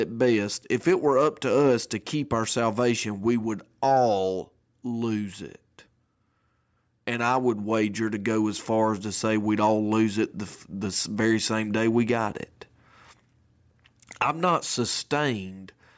it best if it were up to us to keep our salvation, we would all lose it and I would wager to go as far as to say we'd all lose it the, the very same day we got it. I'm not sustained